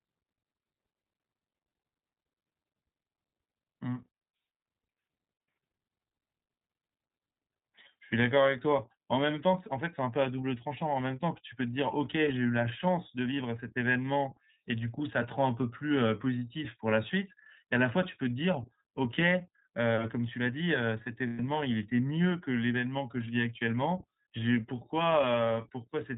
Mm. Je suis d'accord avec toi. En même temps, c'est- en fait, c'est un peu à double tranchant. En même temps, tu peux te dire, OK, j'ai eu la chance de vivre cet événement et du coup, ça te rend un peu plus euh, positif pour la suite. Et à la fois, tu peux te dire, OK, euh, comme tu l'as dit, euh, cet événement, il était mieux que l'événement que je vis actuellement. J'ai, pourquoi, euh, pourquoi cette